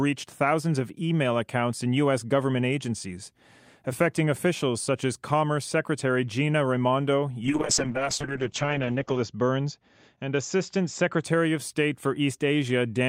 breached thousands of email accounts in U.S. government agencies affecting officials such as Commerce Secretary Gina Raimondo, U.S. Ambassador to China Nicholas Burns, and Assistant Secretary of State for East Asia Daniel